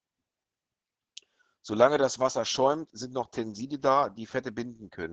Solange das Wasser schäumt, sind noch Tenside da, die Fette binden können.